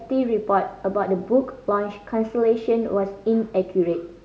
T report about the book launch cancellation was inaccurate